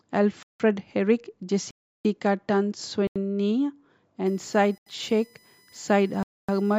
Alfred Eric Jessica Tan Soon Neo and Syed Sheikh Syed Ahmad Al Hadi